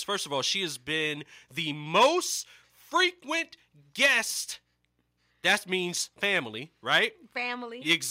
First of all, she has been the most frequent guest. That means family, right? Family.